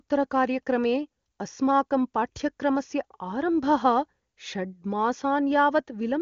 स्नातकोत्तरकार्यक्रमे अस्माकं पाठ्यक्रमस्य आरम्भः षड् मासान् यावत्